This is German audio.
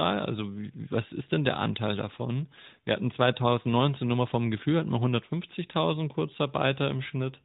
Also wie, was ist denn der Anteil davon? Wir hatten 2019 nur mal vom Gefühl, hatten wir 150.000 Kurzarbeiter im Schnitt.